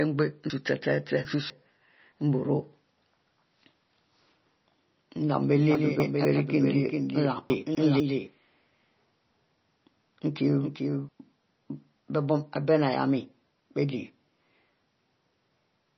n nlernn bieleieh abie bie irikieh lyieh-lyieh nlehieh, nchueu abieh muheyemm